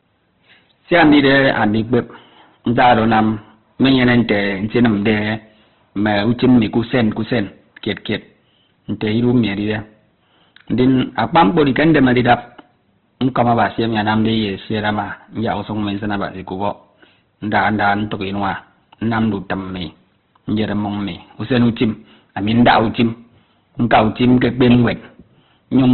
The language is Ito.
. Siak ndide andikpep, ntak oro anam mmenyene nte nsinimde mme utim mmi ke usen ke ufen kied kied nte idu mmi edide Ndin akpa mkpo edi ke ndemede idap, nkọrn Abasi emi anaorade eyi esiere ama, nyak ubuñ mmi nsin Abasi ke ubọk. Ndaha nda ntik imua, anam ndutim mmi, nyeremmoñ mmi usem utrm, ame ndaña utin, nka utim nkekpep nwed, nnyuñ